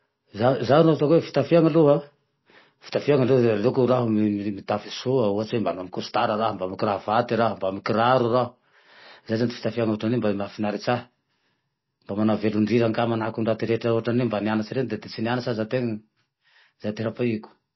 Zaho ny ataoko hoe fitafiana aloha, fitafiana aloha le aleo raho mitafy soa ohatsy hoe manano kostara raho, mba mikravaty raho, mba mikiraro raho. Zay zane ty fitafiagne mba hoe mahafinaritse ahy. Mba manao velin-drira manahike ndaty rehetra ôtrany hoe mba nianatsy reny na de tsy nianatsy aza tena. Zay tena paiko.